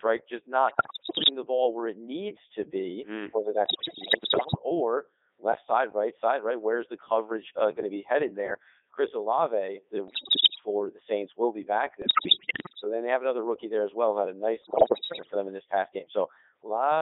right? Just not putting the ball where it needs to be, mm. whether that's through the end zone or left side, right side, right? Where's the coverage uh, going to be headed there? Chris Olave, the rookie for the Saints, will be back this week. So then they have another rookie there as well who had a nice long return for them in this past game. So a lot